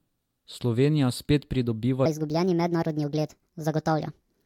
Slovenija spet pridobiva izgubljeni mednarodni ugled, zagotavlja.